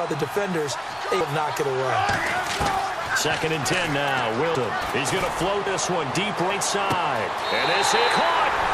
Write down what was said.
By the defenders able to knock it away. Second and 10 now, Wilson. He's going to float this one deep right side. And this is caught.